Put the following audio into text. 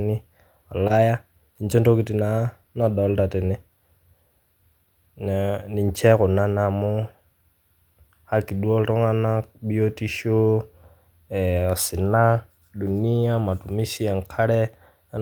ulaya, ninche ntokitin naa nadolita tene, ninche kuna naa amuu haki duo ooltungana, biotisho, osina, duniya, matusmishi enkare,